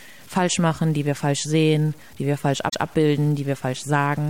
falsch machen, die wir falsch sehen, die wir falsch abbilden, die wir falsch sagen.